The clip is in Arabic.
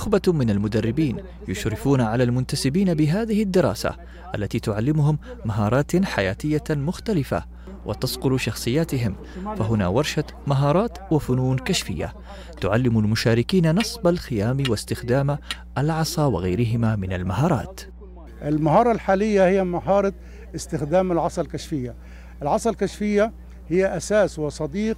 نخبة من المدربين يشرفون على المنتسبين بهذه الدراسة التي تعلمهم مهارات حياتية مختلفة وتصقل شخصياتهم فهنا ورشة مهارات وفنون كشفية تعلم المشاركين نصب الخيام واستخدام العصا وغيرهما من المهارات المهارة الحالية هي مهارة استخدام العصا الكشفية العصا الكشفية هي أساس وصديق